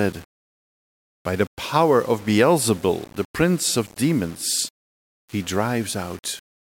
said, By the power of Beelzebul, the prince of demons, he drives out